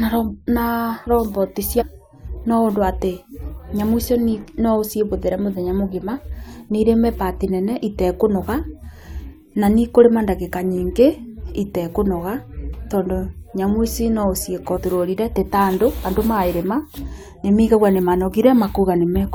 na roboti cia no ũndũ atĩ nyamũ icio no ũcobũthĩre mũthenya mũgima na irĩme bati nene itekũnoga. Na nĩ ikũrĩma ndagĩka nyingĩ itekũnoga tondũ nyamũ ici no ũcikoniturũrire ti ta andũ , andũ marĩma nĩ moigaga nĩ manogire makoiga nĩ